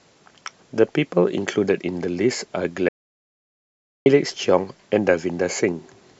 the people included in the list are Glen Felix Cheong and Davinder Singh